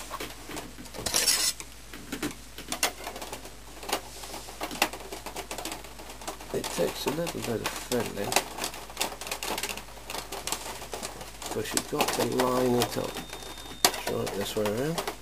It's a little bit of offending. Because you've got to line it up. Try it this way around.